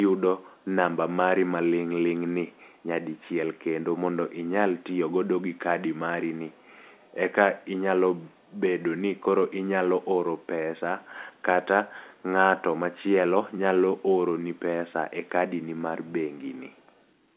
iyudo namba mari maling'ling ni nyadichiel kendo mondo inyal tiyo godo gi kadi mari ni eka inyalo bedo ni koro inyalo oro pesa kata, ng'ato machielo nyalo oro ni pesa e kadi ni mar bengi ni.